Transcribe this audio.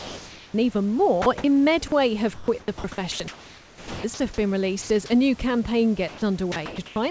and even more in Medway have quit the profession. The figures have been released as a new campaign gets underway to try and